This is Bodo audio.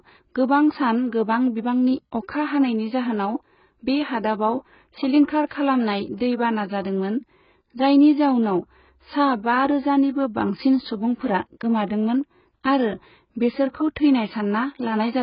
गोबां सान गोबां बिबांनि अखा हानायनि जाहोनाव बे हादाबाव सिलिंखार खालामनाय दै बाना जादोंमोन, जायनि जाउनाव सा बारोजा निबो बांसिन सुबुंफोरा गोमादोंमोन आरो बेसोरखौ थैनाय सानना लानाय